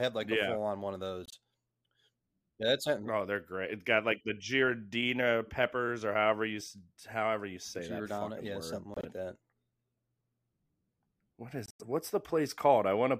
had like a yeah. full on one of those. Yeah, that's oh, they're great. It's got like the Giardina peppers, or however you however you say Giordano, that. yeah, word, something like that. What is what's the place called? I want to